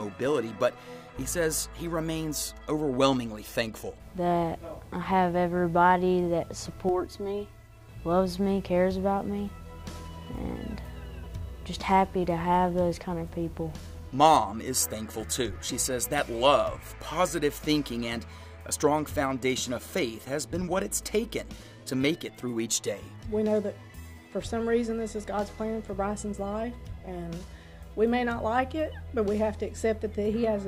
mobility, but he says he remains overwhelmingly thankful. That I have everybody that supports me, loves me, cares about me, and just happy to have those kind of people. Mom is thankful too. She says that love, positive thinking, and a strong foundation of faith has been what it's taken to make it through each day. We know that for some reason this is God's plan for Bryson's life, and we may not like it, but we have to accept that he has